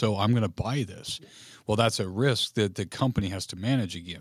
so I'm going to buy this. Well, that's a risk that the company has to manage